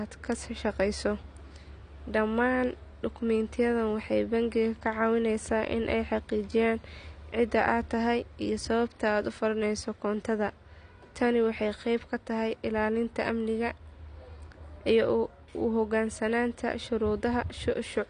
aad ka shaqeyso. Dhammaan dukumiintiyadan waxay bangiga ka caawinayaan in ay xaqiijiyaan cidda aad tahay iyo sababta aad u furaneyso koontada. Tani waxay qeyb ka tahay ilaalinta amniga iyo u hoggaansanaanta shuruucda